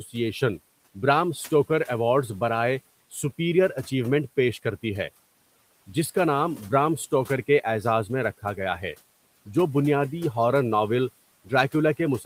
ایشن Bram Stoker awards برائے superior achievement پیش کرتی ہے، جس کا نام برام سٹوکر کے اعزاز میں رکھا گیا ہے، جو بنیادی ہارر ناول ڈریکولا کے